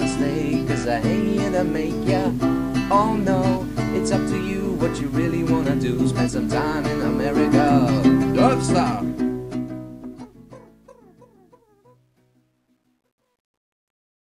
stay, cause I hate gonna make ya. Oh no, it's up to you what you really wanna do. Spend some time in America. Love Star.